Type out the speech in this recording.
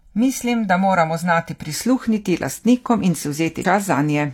Mislim, da moramo znati prisluhniti lastnikom in si vzeti čas zanje.